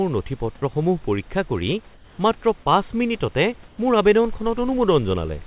মোৰ নথি-পত্ৰসমূহ পৰীক্ষা কৰি মাত্ৰ ৫ মিনিটতে মোৰ আৱেদনখনত অনুমোদন জনালে!